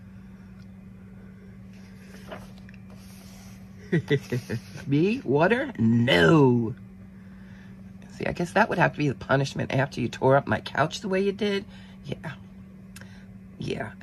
Me? Water? No. See, I guess that would have to be the punishment after you tore up my couch the way you did. Yeah. Yeah,